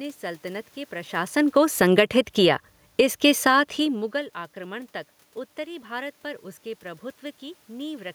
ने सल्तनत के प्रशासन को संगठित किया, इसके साथ ही मुगल आक्रमण तक उत्तरी भारत पर उसके प्रभुत्व की नींव